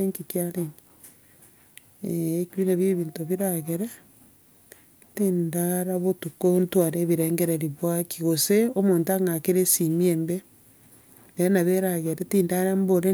inki kyarenge, eh. Ebio nabio ebinto biragere, tindara obotuko nitware ebirengererio bwakia, gose, omonto ang'akere esimi embe, nero nabo eragere tindara mbore